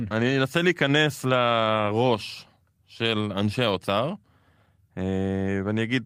אני אנסה להיכנס לראש של אנשי האוצר, אה, ואני אגיד